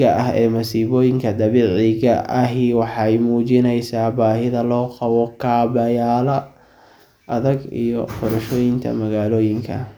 ah ee masiibooyinka dabiiciga ahi waxay muujinaysaa baahida loo qabo kaabayaal adag iyo qorshaynta magaalooyinka.